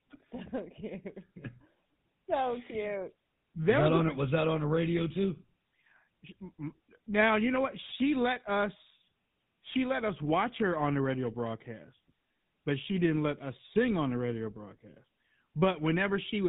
so cute. So cute. There was that on it? Was that on the radio too? Now you know what she let us. She let us watch her on the radio broadcast, but she didn't let us sing on the radio broadcast. But whenever she would